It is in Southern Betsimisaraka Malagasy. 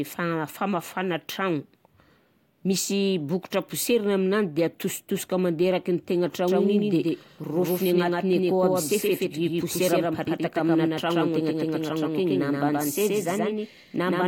fa- famafagna tragno, misy bokotra poserigny aminany de atositosika mandeh eraky ny tegna-tragno igny de raofiny akao aby se fetriky posiera miparitaka amina tragno an-tegnantegnan-tragno akegny na ambany sezy zany na ambany